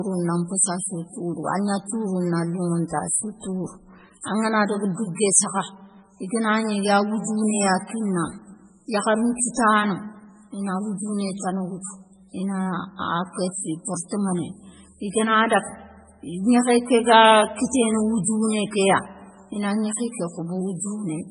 tourouna mpossassou tourrou, agna tourou na linŋonta sou tourou, angana daga dougué sakha iganagni iga woudiouné ya kinaŋa, yakharinkitano, ina woudiouné tana woutou, ina a kéfi porteméné, iganadaga gnékhé ké ga kiténé woudiouné kéya, ina gnékhé ké khobo woudiouné,